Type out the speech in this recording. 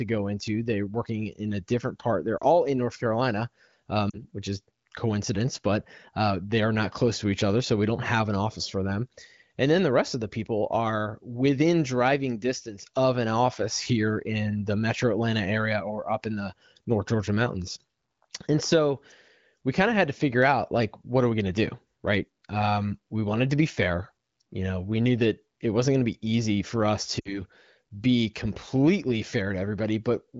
go into. They're working in a different part. They're all in North Carolina, um, which is coincidence, but uh, they are not close to each other. So we don't have an office for them. And then the rest of the people are within driving distance of an office here in the metro Atlanta area or up in the North Georgia mountains. And so we kind of had to figure out like, what are we going to do? right? Um, we wanted to be fair. You know, we knew that it wasn't going to be easy for us to be completely fair to everybody, but